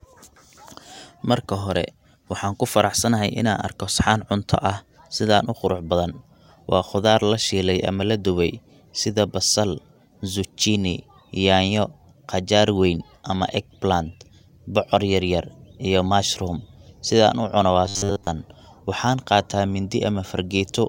Marka hore waxaan ku faraxsanahay inaa arko saxan cunto ah sidaan uqurux badan, waa qudaar lashiile ama ladube sida basal, sujiini, nyanyo, qajaar weyn ama egg plant bocor yaryar iyo mushroom]sidaan ucuno waa sida tan, waxaan qaata mindi ama farageeto,